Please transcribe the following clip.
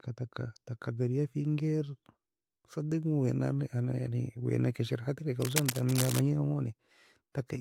taka taka geriafien غير sedigmo wae nan ne ena wae eka sherhatireka. Hosan ta menga bagniekan goni taka